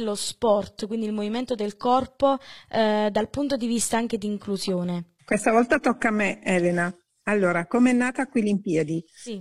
lo sport, quindi il movimento del corpo, eh, dal punto di vista anche di inclusione. Questa volta tocca a me, Elena. Allora, com'è nata qui l'Impiadi? Sì.